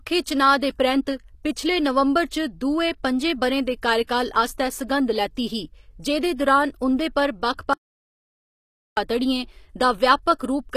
औखे चुनांऽ दे परैंत्त पिछले नवंबर च दुए पं'जें ब'रें दे कार्यकाल आस्तै सघंद लैती ही, जेह्‌दे दुरान उं'दे पर बक्ख धोखाधड़ियें दा व्यापक रूप